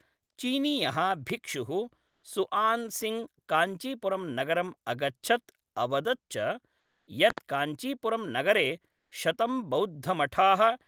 चीनीयः भिक्षुः सुअन्सीङ्ग् काञ्चीपुरं नगरम् अगच्छत् अवदत् च यत् काञ्चीपुरं नगरे शतं बौद्धमठाः,